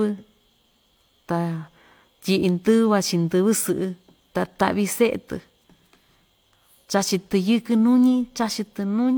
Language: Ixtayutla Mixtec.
ta tyi'i ndɨ́vɨ van chi'in ndɨvɨ sɨ'ɨ ta ta'vi se'e‑tɨ chachi‑tɨ yɨkɨn nuñi chachi‑tɨ nuñí